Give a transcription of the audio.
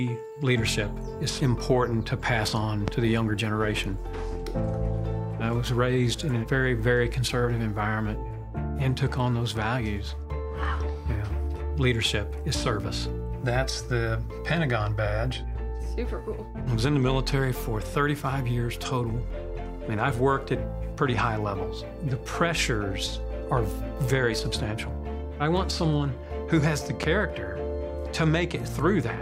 leadership is important to pass on to the younger generation. I was raised in a very, very conservative environment and took on those values. Wow. Yeah. Leadership is service. That's the Pentagon badge. Super cool. I was in the military for 35 years total. I mean, I've worked at pretty high levels. The pressures are very substantial. I want someone who has the character to make it through that.